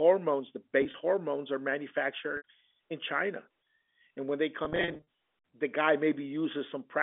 hormones, the base hormones, are manufactured in China, and when they come in, the guy maybe uses some